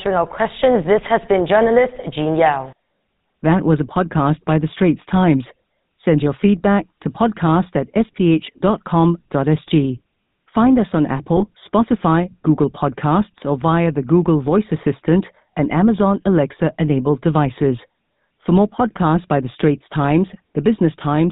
our questions. This has been journalist Jean Iau. That was a podcast by The Straits Times. Send your feedback to podcast at sph.com.sg. Find us on Apple, Spotify, Google Podcasts, or via the Google Voice Assistant and Amazon Alexa enabled devices. For more podcasts by The Straits Times, The Business Times,